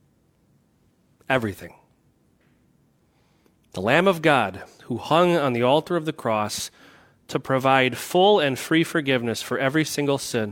Everything. The Lamb of God who hung on the altar of the cross to provide full and free forgiveness for every single sin